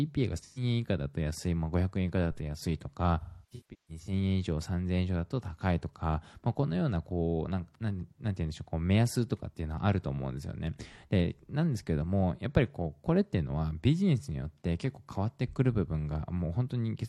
CPA が1000円以下だと安い、まあ、500円以下だと安いとか、CPA2000 円以上、3000円以上だと高いとか、まあ、このような、こう、なん、なん、なんて言うんでしょう、こう、目安とかっていうのはあると思うんですよね。で、なんですけども、やっぱりこう、これっていうのはビジネスによって結構変わってくる部分が、もう本当に結